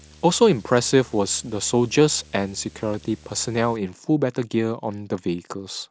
also impressive were the soldiers and security personnel in full battle gear on the vehicles